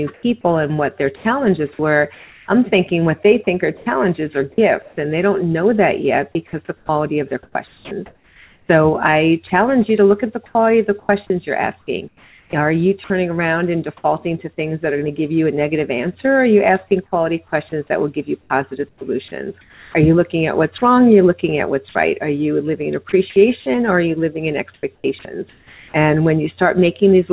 people and what their challenges were, I'm thinking what they think are challenges are gifts, and they don't know that yet because the quality of their questions. So I challenge you to look at the quality of the questions you're asking. Are you turning around and defaulting to things that are going to give you a negative answer? Or are you asking quality questions that will give you positive solutions? Are you looking at what's wrong? you Are looking at what's right? Are you living in appreciation or are you living in expectations? And when you start making these